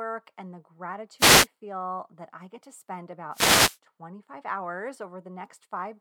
work and the gratitude I feel that I get to spend about 25 hours over the next five